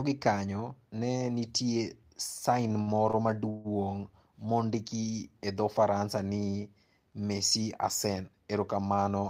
gi kanyo, ne nitie sain moro maduong' mondiki e dho Faransa ni, "Merci Arsene" (Erokamano